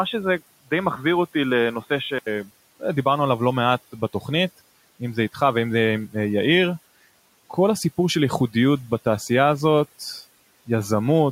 שזה די מחזיר אותי לנושא שדיברנו עליו לא מעט בתוכנית, אם זה איתך ואם זה עם אה, יאיר. כל הסיפור של ייחודיות בתעשייה הזאת, יזמות,